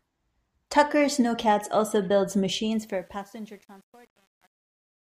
Tucker Sno-Cats also builds machines for passenger transport in Arctic regions.